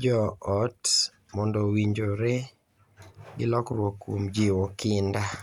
joot mondo owinjore gi lokruok kuom jiwo kinda